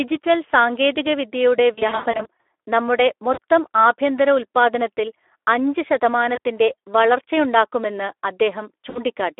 Digital‍ സാങ്കേതികവിദ്യയുടെ വ്യാപനം നമ്മുടെ മൊത്തം ആഭ്യന്തര ഉല്പ്പാദനത്തില്‍ അഞ്ച് ശതമാനത്തിന്‍റെ വളർച്ചയുണ്ടാക്കുമെന്ന് അദ്ദേഹം ചൂണ്ടിക്കാട്ടി.